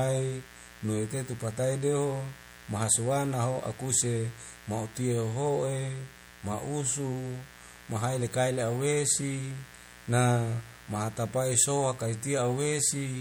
miwai muweketu patai deho ma aiswana ho' akuse mautie hoho'e mausu mahai lekai le waesi na mahatapae soak kaitia awesihi